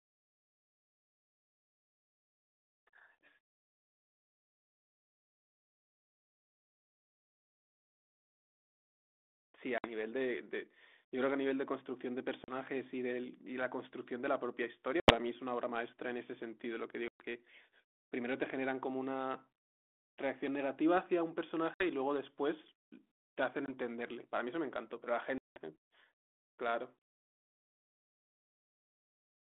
S- Sí, a nivel de, de- Yo creo que a nivel de construcción de personajes y, del, y la construcción de la propia historia, mí es una obra maestra en ese sentido. Lo que digo que primero te generan como una reacción negativa hacia un personaje y luego después te hacen entenderle. Para mí eso me encantó, pero la gente, claro.